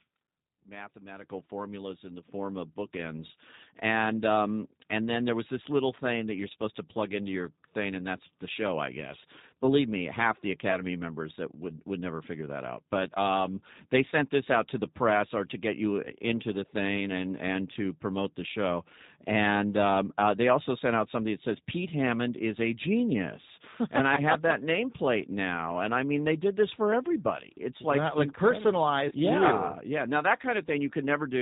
mathematical formulas in the form of bookends. And um, and then there was this little thing that you're supposed to plug into your thing, and that's the show, I guess. Believe me, half the Academy members that would would never figure that out. But um, they sent this out to the press or to get you uh, into the thing and and to promote the show. And um, uh, they also sent out something that says Pete Hammond is a genius, and I have that nameplate now. And I mean, they did this for everybody. It's like like personalized. yeah, you. yeah. Now that kind of thing you could never do,